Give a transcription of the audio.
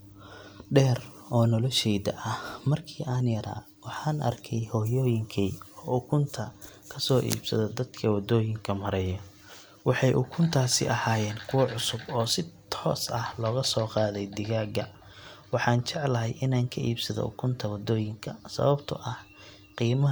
dheer oo noloshayda ah. Markii aan yaraa, waxaan arkay hooyooyinkay oo ukunta ka soo iibsada dadka waddooyinka maraya, waxayna ukuntaasi ahaayeen kuwo cusub oo si toos ah looga soo qaaday digaagga. Waxaan jeclahay inaan ka iibsado ukunta waddooyinka sababtoo ah qiimaha